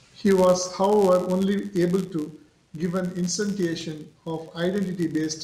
He was however only able to give an instantiation of identity-based